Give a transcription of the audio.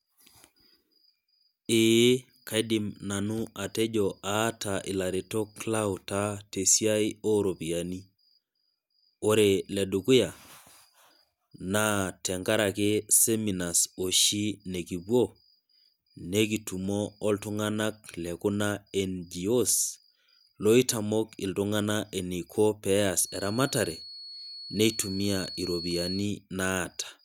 ee kaidim nanu atejo aata ilaretok lautaa te siai ooropiyiani. ore ile dukuya naa tenakaraki seminars oshi nikipuo nikitumo oltunganak kulo le NGO's loitamok iltungana eniko pee ees eramatre neitumia iropiyiani naata.